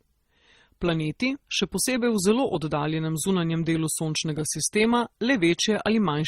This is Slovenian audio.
Planeti, še posebej v zelo oddaljenem zunanjem delu sončnega sistema, le večje ali manjše